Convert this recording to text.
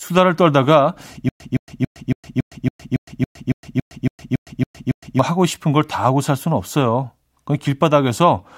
수다를 떨다가 하고 싶은 걸 다 하고 살 수는 없어요. 그 길바닥에서